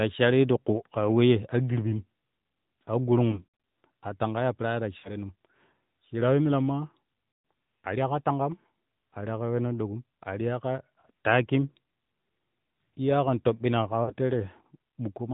sharii ti ƙu ka weyye a girɓin a gurungum a tanga ya peera ta sharinum shirau ye milam maa ati ya ka kangam ati ya ka wenan ɗoƙum a ya ka taakim iyaa ken toɓɓina kaa tere bukko